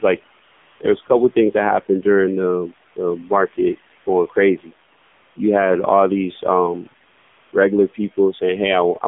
like there was a couple things that happened during the the market going crazy. You had all these um, regular people saying, "Hey, I,